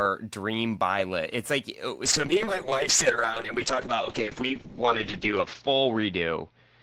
dream buy list. It's like, so me and my wife sit around and we talk about, okay, if we wanted to do a full redo,